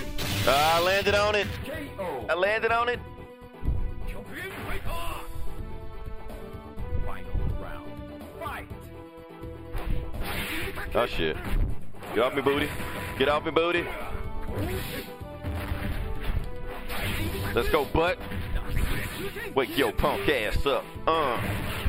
I landed on it. I landed on it. Oh shit. Get off me booty. Get off me booty. Let's go, butt. Wake your punk ass up. Uh.